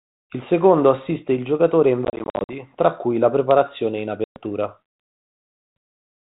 Il secondo assiste il giocatore in vari modi, tra cui la preparazione in apertura.